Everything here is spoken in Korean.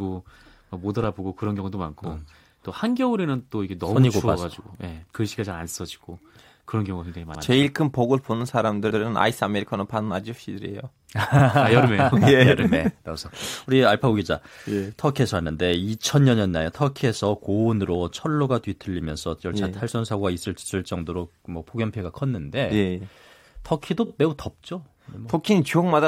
못 알아보고 그런 경우도 많고 음. 또 한겨울에는 또 이게 너무 추워가지고 예, 글씨가 잘 안 써지고 그런 경우가 굉장히 많아 제일 큰 복을 보는 사람들은 아이스 아메리카노 파는 아저씨들이에요. 아, 여름에 예. 아, 여름에. 그서 우리 알파고 기자 예. 터키에서 왔는데 2000년이었나요? 터키에서 고온으로 철로가 뒤틀리면서 열차 예. 탈선 사고가 있을 수 있을 정도로 뭐폭염폐가 컸는데 예. 터키도 매우 덥죠. 뭐. 터키는 지역마다